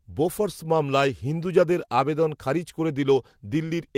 Bofors, মামলায় হিন্দুজাদের, আবেদন খারিজ করে দিল, দিল্লির,